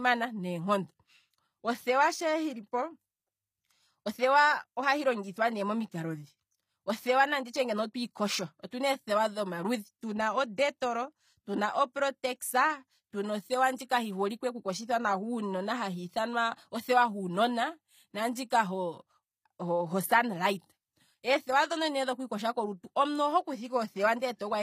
simana neenkondo, othewa shaa hilipo ohahi longithwa ne momikalo dhi, othewa nanditye ngeno otwiikosho, otuna eethewa dhomaludhi, tuna othewa ho detro, tuna oprotex tuna othewa ndjika hi holike nawa okukosha uunona hahi ithanwa othewa huunona, nandjika ne ho sunlight, eethewa dhika dhokukosha kolutu, omuntu oho kutha ike othewa ndele to gwayeke